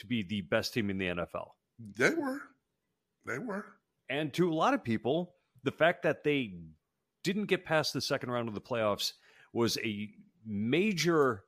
be the best team in the nfl they were they were and to a lot of people, the fact that they didn't get past the second round of the playoffs was a major